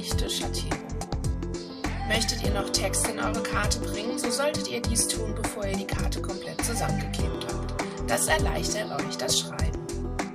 Schattierung. Möchtet ihr noch Text in eure Karte bringen, so solltet ihr dies tun, bevor ihr die Karte komplett zusammengeklebt habt. Das erleichtert euch das Schreiben.